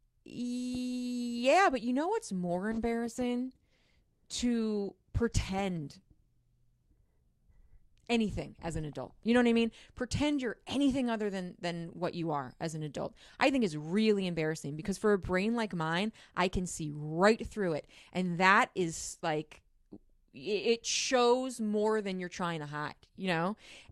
yeah, but you know what's more embarrassing? To pretend anything as an adult. You know what I mean? Pretend you're anything other than than what you are as an adult. I think is really embarrassing because for a brain like mine, I can see right through it. And that is like it shows more than you're trying to hide, you know?